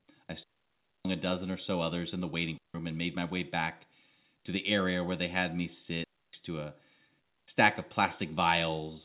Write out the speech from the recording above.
I stood a dozen or so others in the waiting room and made my way back to the area where they had me sit to a stack of plastic vials,